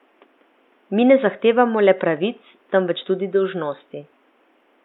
Mi ne zahtevamo le pravic, temveč tudi dolžnosti.